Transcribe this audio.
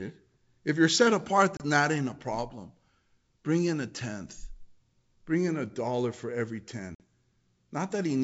if you're set apart, then that ain't a problem. Bring in a tenth. Bring in a dollar for every 10. Not that he